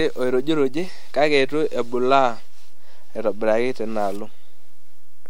ourujiruji kake eitu ebulaa aitobiraki te ina alo.